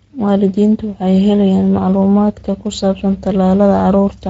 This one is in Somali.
Waalidiintu waxay helayaan macluumaadka ku saabsan tallaalada carruurta.